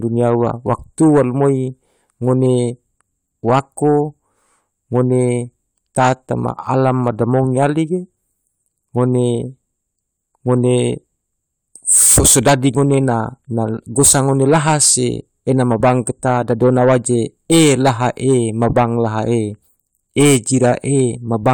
dunia ua, waktu almoi ngone wako ngone ta tama alam ma damong yali ge, ngone ngone fo so dadi ngone na gosa ngone laha se ena ma bang ka ta, dadi ona waje e laha e ma bang laha e, e jira e ma bang